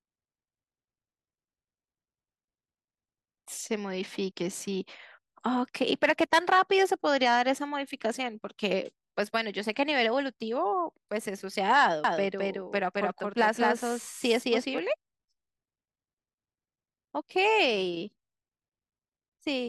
se modifique, sí. Ok, pero ¿qué tan rápido se podría dar esa modificación? Porque, pues bueno, yo sé que a nivel evolutivo, pues eso se ha dado, pero, pero a corto plazo sí es posible. Ok, sí,